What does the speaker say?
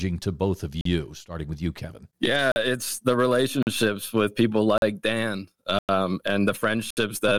to both of you, starting with you, Kevin? Yeah, it's the relationships with people like Dan um, and the friendships that